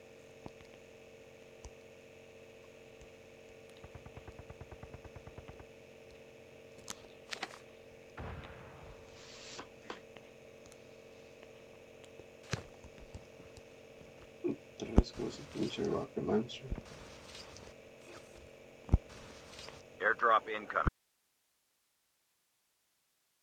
was a future rocket Monster. Airdrop incoming.